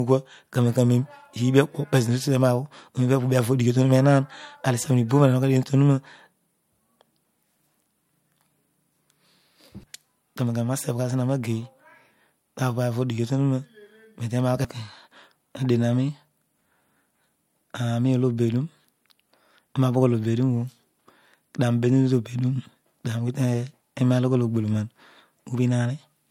ukua karo ero kanen ubi okpo pezo metu temabho ooni bha piavo odighi obho tonuma enaan alisebh ni ibvorn enoghi roadien obhotonu na enaan kanen kanero aani na sebh gha mageiy tavo avo odighi obho to huna adien ani aani olo obeduna eroa bho ugho obeduro obho kedio arol ubetunu to obedun ugu teria olo ugbrolo ogboloma